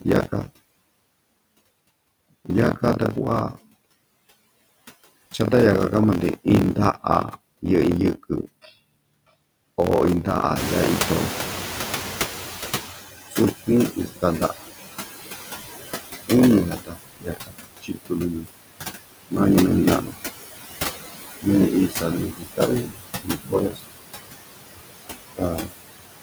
yaka yaka ta kuꞌva chata yaka kaꞌan maa‑ndi iin ndaꞌa yɨꞌɨ iin yɨkɨ oo iin ndaꞌa ndyaa iin too sukun iso kaa ndaꞌa uñi lata yaka chitu nɨñɨ mañi nɨñɨ naꞌnu nɨñɨ isa nɨñɨ itaꞌvi kuñi koyo‑chi ta